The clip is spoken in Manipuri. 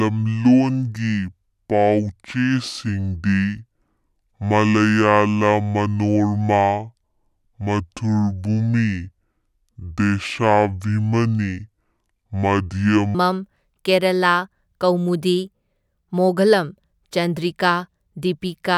ꯂꯣꯟꯒꯤ ꯄꯥꯎ ꯆꯦꯁꯤꯡꯗꯤ ꯃꯂꯌꯥꯂꯥ ꯃꯅꯣꯔꯃꯥ, ꯃꯊ꯭ꯔꯨꯚꯨꯃꯤ, ꯗꯦꯁꯥꯚꯤꯃꯅꯤ, ꯃꯙ꯭ꯌꯃꯝ, ꯀꯦꯔꯥꯂꯥ ꯀꯧꯃꯨꯗꯤ, ꯃꯣꯒꯂꯝ, ꯆꯟꯗ꯭ꯔꯤꯀꯥ, ꯗꯤꯄꯤꯀꯥ,